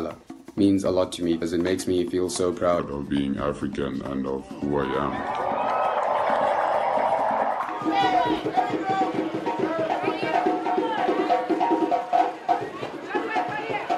means a lot to me because it makes me feel so proud of being African and of who I am.